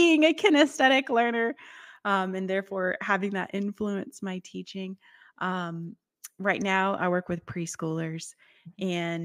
being a kinesthetic learner, um, and therefore having that influence my teaching. Um, right now I work with preschoolers mm-hmm. and